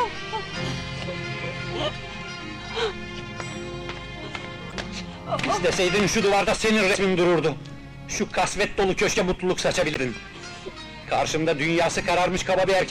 İsteseydin şu duvarda senin resmin dururdu. Şu kasvet dolu köşke mutluluk saçabilirdin. Karşımda dünyası kararmış kaba bir erkek